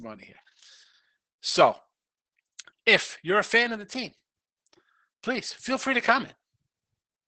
money here. So if you're a fan of the team, please feel free to comment.